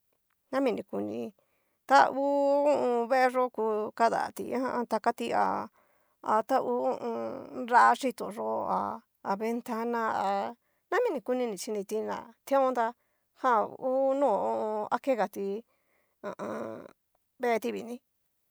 nami ni kuni ta ngu ta hu ho o on. vee yó ku kadatí takati ha tahu ho o on. nra yitón yo'o ha ventana ha naminikuni ni chiniti na teon tá jan ngu no hó, akegati veeti vini.